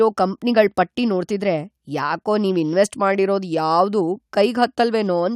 ಕಂಪ್ನಿಗಳ್‌ ಪಟ್ಟಿ ನೋಡ್ತಿದ್ರೆ ಯಾಕೋ ನೀವ್‌ ಇನ್ವೆಸ್ಟ್‌ ಮಾಡಿರೋದ್‌ ಯಾವ್ದೂ ಕೈಗ್‌ ಹತ್ತಲ್ವೇನೋ